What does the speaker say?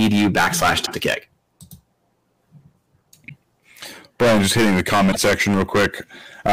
backslash tap the keg. Brian, just hitting the comment section real quick.